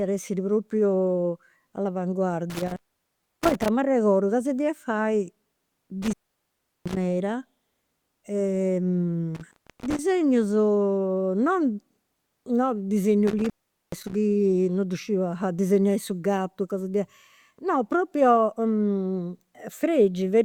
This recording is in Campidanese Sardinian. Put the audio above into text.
essi propriu all'avanguardia. m'arregodu ca si fia fai meda, disegnus non non disegnu chi, non ddu sciu, a disegnai su gatu cosas diaici, no propriu fregi veri